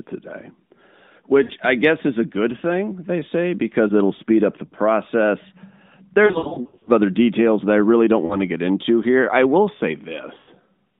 today which I guess is a good thing, they say, because it'll speed up the process. There's a whole bunch of other details that I really don't to get into here. I will say this.